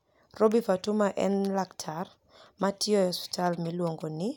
Roby Fatuma eni laktar ma tiyo e osiptal miluonigo nii